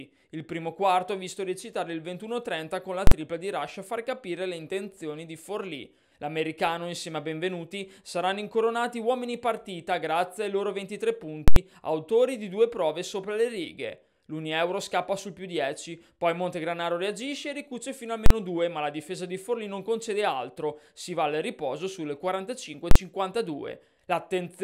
Il primo quarto ha visto recitare il 21-30 con la tripla di Rush a far capire le intenzioni di Forlì. L'americano, insieme a Benvenuti, saranno incoronati uomini partita grazie ai loro 23 punti, autori di due prove sopra le righe. L'Unieuro scappa sul più 10, poi Montegranaro reagisce e ricuce fino a meno 2, ma la difesa di Forlì non concede altro, si va al riposo sul 45-52. L'attenzione